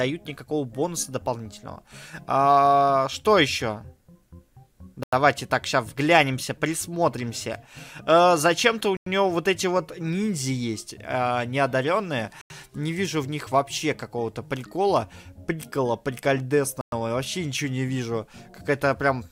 дают никакого бонуса дополнительного. Э, что еще? Давайте так сейчас вглянемся, присмотримся. Э, зачем-то у него вот эти вот ниндзя есть, э, неодаренные. Не вижу в них вообще какого-то прикола. Прикола, прикольдесного. Вообще ничего не вижу. Какая-то прям...